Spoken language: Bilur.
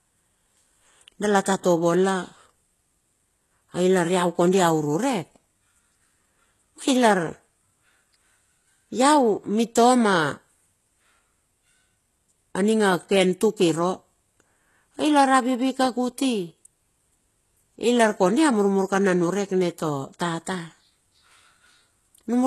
Dala ta tovo la, ai lar iau kondi au nunurek, ai lar iau mito ma aning a ken tuk iro ai lar a vivi kakuti, ilar kondi a murmur na niurek in tata. Anumila